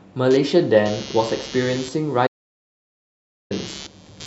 Malaysia then was experiencing rising tensions